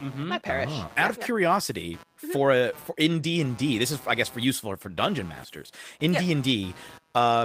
Mm-hmm. Might perish. Ah, out yeah. of curiosity, mm-hmm. for a for in D and D, this is I guess for useful for dungeon masters in D and D. Uh,